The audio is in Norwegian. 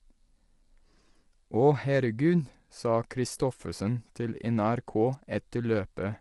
Åh herregud , sa Kristoffersen til NRK etter løpet.